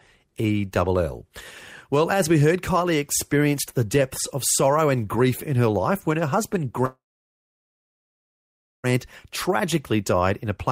E L L. Well, as we heard, Kylie experienced the depths of sorrow and grief in her life when her husband Grant tragically died in a plane